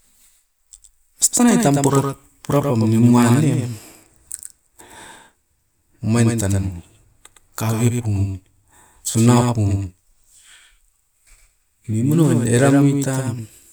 strait tampura purapam nimoa nem, omain tan kaviopum, suna pum, nimunuen, era muitam,